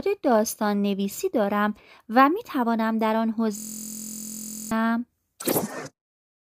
داستان نویسی دارم و می توانم در آن حوزه باشم؟